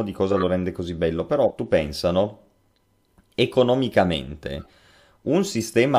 di cosa lo rende così bello. Però tu pensano, economicamente, un sistema